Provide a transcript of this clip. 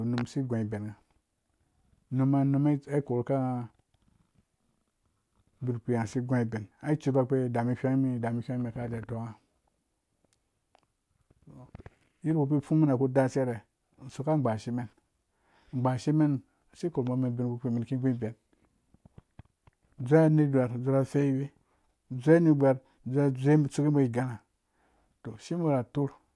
unum asi gui uben ngha ubinkpi ngha asi guiben ai cubakpe da mun gweng nemi da mun goheng nimi ngha ka riga tongha yadda kpi fung mene ku da cere usok re abashemen a bhashemen si korhubo ubin kpimen ki guiben adzur anegwar a dzur feyiwe adzur anegwar adzui a dzeye atsukebo igãrhã to shibo ra tor